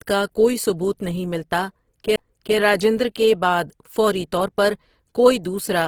کا کوئی ثبوت نہیں ملتا کہ راجندر کے بعد فوری طور پر کوئی دوسرا